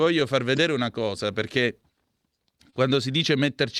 voglio far vedere una cosa perché quando si dice metterci